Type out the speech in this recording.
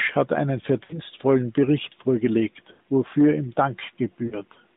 hat einen verdienstvollen Bericht vorgelegt, wofür ihm Dank gebührt.